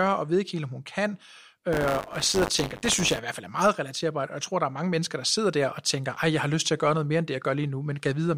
og ved ikke helt, om hun kan, øh, og sidder og tænker, det synes jeg i hvert fald er meget relaterbart, og jeg tror, der er mange mennesker, der sidder der og tænker, ej, jeg har lyst til at gøre noget mere, end det jeg gør lige nu, men kan vide, om